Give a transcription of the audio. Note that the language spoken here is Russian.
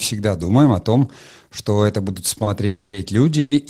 всегда думаем о том, что это будут смотреть люди, и